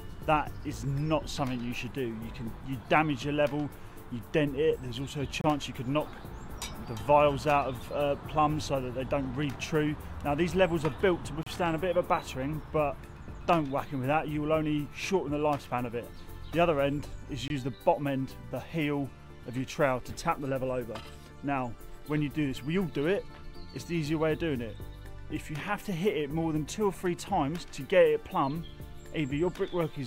That is not something you should do. You can you damage your level, you dent it. There's also a chance you could knock the vials out of uh, plums so that they don't read true. Now these levels are built to withstand a bit of a battering, but don't whack them with that. You will only shorten the lifespan of it. The other end is use the bottom end, the heel of your trowel to tap the level over. Now, when you do this, we all do it. It's the easier way of doing it. If you have to hit it more than two or three times to get it plumb, either your brickwork is